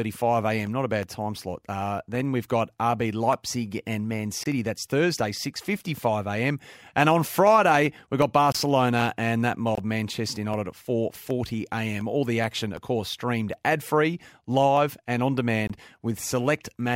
6.35 a.m. Not a bad time slot. Uh, then we've got RB Leipzig and Man City. That's Thursday, 6.55 a.m. And on Friday, we've got Barcelona and that mob Manchester United at 4.40 a.m. All the action, of course, streamed ad-free, live and on demand with select